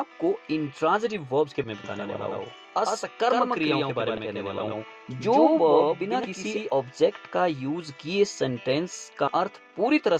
आपको intransitive verbs के में बताने वाला हूं असकर्म क्रियाओं के बारे कहने वाला हूं जो वर्ब बिना किसी ऑब्जेक्ट का यूज किए सेंटेंस का अर्थ पूरी तरह